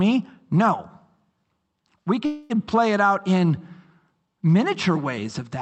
me? No. We can play it out in miniature ways of